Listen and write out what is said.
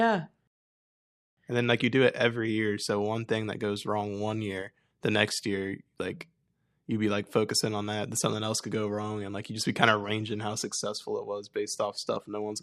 Yeah. And then like you do it every year. So one thing that goes wrong one year, the next year, like you'd be like focusing on that. Something else could go wrong. And like you just be kind of ranging how successful it was based off stuff no one's